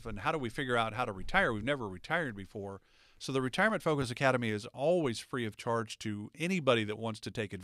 and how do we figure out how to retire? We've never retired before. So the Retirement Focus Academy is always free of charge to anybody that wants to take